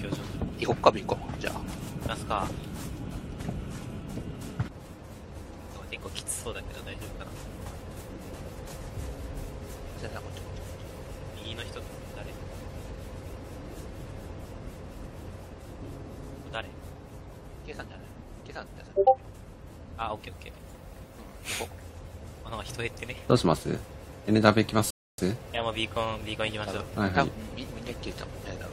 行こっか行こコあ、オッケーオッケー。こあ、人減ってね。どうします ?N ダブ行きますいや、もうビーコン、ビーコン行きましょう。はいはい。みんな行ってたもんね、だから。